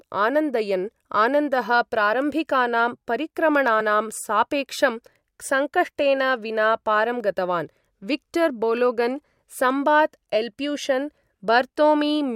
आनन्दयन्, आनन्दः प्रारम्भिकानां परिक्रमणानां सापेक्षं सङ्कष्टेन विना पारं गतवान्, Viktor Bologan, Smbat Lputian, Bartlomiej